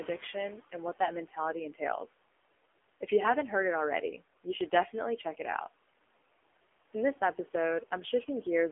addiction and what that mentality entails. If you haven't heard it already, you should definitely check it out. In this episode, I'm shifting gears